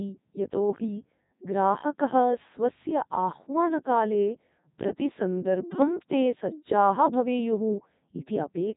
यतोहि ग्राहकः स्वस्य आह्वनकाले प्रतिसन्दर्भं ते सज्जाः भवेयुः इति अपेक्षते।